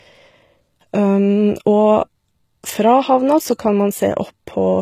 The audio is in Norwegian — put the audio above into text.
Og fra havna så kan man se opp på